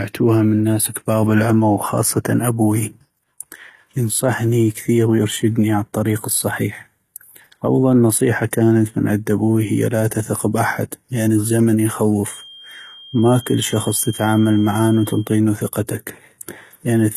سمعتوها من ناس كباغ بالعمغ ، وخاصة أبوي ينصحني كثيغ ويرشدني عالطريق الصحيح ، أفضل نصيحة كانت من عد أبوي هي لاتثق بأحد لأن الزمن يخوف و ما كل شخص تتعامل معانو تنطينو ثقتك ، لأن